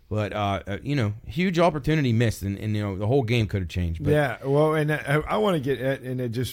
But uh, uh, you know, huge opportunity missed, and, and you know the whole game could have changed. But. Yeah, well, and I, uh, I want to get at, and it just